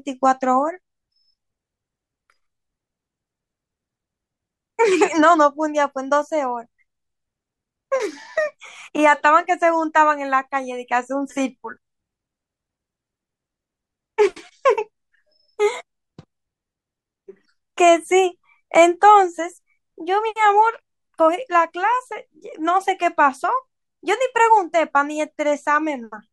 24 horas. No, no fue un día, fue en 12 horas. y estaban que se juntaban en la calle de que hace un círculo. Que sí. Entonces, yo, mi amor, cogí la clase, no sé qué pasó. Yo ni pregunté para ni estresarme más,